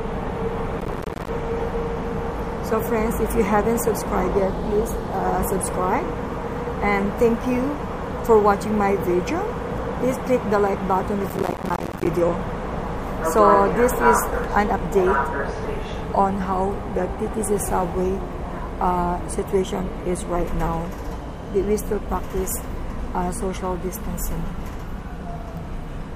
So friends, if you haven't subscribed yet, please uh, subscribe. And thank you for watching my video. Please click the like button if you like my video. So this is an update on how the TTC subway uh, situation is right now. We still practice uh, social distancing.